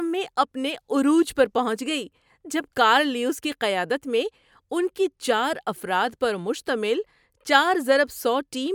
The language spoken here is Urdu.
میں اپنے عروج پر پہنچ گئی جب کارل لیوس کی قیادت میں ان کی چار افراد پر مشتمل 4x100 ٹیم